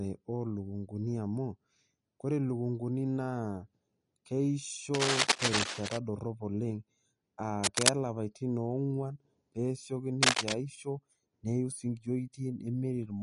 olukunguni amu koree lukunguni na keisho terishata dorop oleng aa keeya lapatin oonguan pesioki ninche aisho neiu sii nkiyoitin neme